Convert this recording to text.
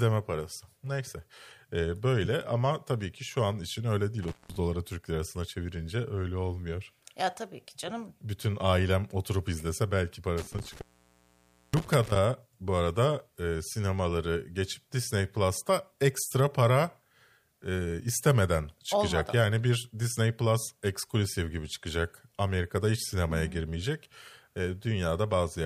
parası. Neyse ee, böyle ama tabii ki şu an için öyle değil. dolara Türk lirasına çevirince öyle olmuyor. Ya tabii ki canım. Bütün ailem oturup izlese belki parasını Luka'da bu arada e, sinemaları geçip Disney Plus'ta ekstra para e, istemeden çıkacak. Olmadı. Yani bir Disney Plus eksklusif gibi çıkacak. Amerika'da hiç sinemaya hmm. girmeyecek. E, dünyada bazı